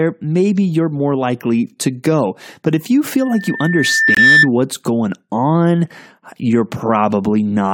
there, maybe you're more likely to go. But if you feel like you understand what's going on, you're probably not